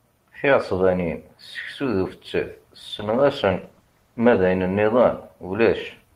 Tiɛesbanin, seksu d ufettet ssneɣ-asen, ma d ayen nniḍen ulac.